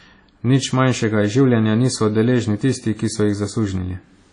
Nič manjšega izživljanja niso deležni tisti, ki so jih zasužnjili.